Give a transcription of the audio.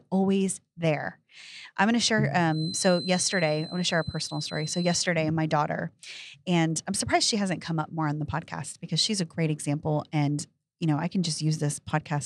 always there. I'm going to share. Mm-hmm. Um, so yesterday, I want to share a personal story. So yesterday, my daughter, and I'm surprised she hasn't come up more on the podcast because she's a great example and you know, I can just use this podcast